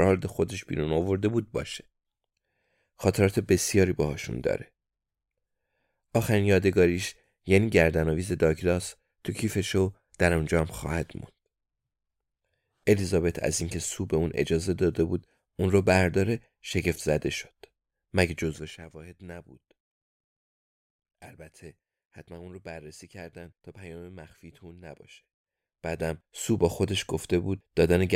هرالد خودش بیرون آورده بود باشه خاطرات بسیاری باهاشون داره آخرین یادگاریش یعنی گردنآویز داگلاس تو کیفشو در اونجا هم خواهد موند الیزابت از اینکه سو به اون اجازه داده بود اون رو برداره شگفت زده شد مگه جزو شواهد نبود البته حتما اون رو بررسی کردن تا پیام مخفی تون نباشه بعدم سو با خودش گفته بود دادن